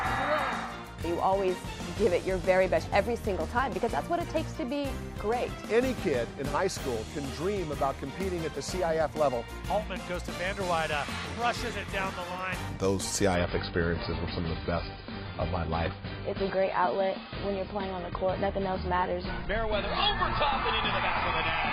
throw. You always give it your very best every single time because that's what it takes to be great. Any kid in high school can dream about competing at the CIF level. Altman goes to Vanderweide, uh, rushes it down the line. Those CIF experiences were some of the best of my life. It's a great outlet when you're playing on the court. Nothing else matters. Meriwether over top